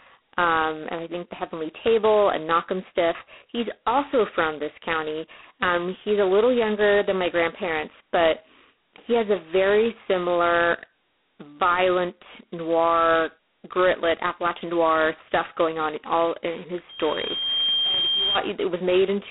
um, and I think The Heavenly Table and Knockemstiff, he's also from this county. Um, he's a little younger than my grandparents, but he has a very similar violent noir gritlit appalachian noir stuff going on in all in his stories and if you want it was made